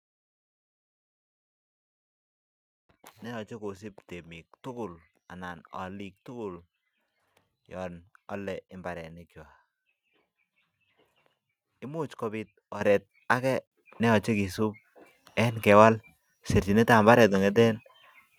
neyoche kosup temik tugul anan olik yon ole imbarenik kwak 8much kobit oret age en kewal sirjinet ab imbaret en